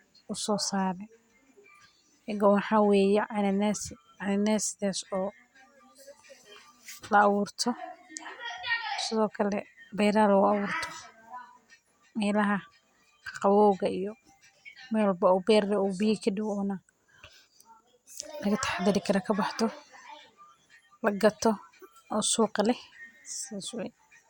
u soo saaray, shaygan waxaa weye cananasi, cananasidaas oo la aburto sithokale beraha lagu aburto, meelaha qaqabowgga iyo meel walbo beer doow biya kadow, laga taxadari karo kabaxdo, lagato, oo suuq leh, sas weye.